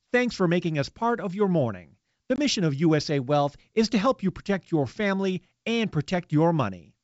Thanks for making us part of your morning. The mission of USA Wealth is to help you protect your family and protect your money.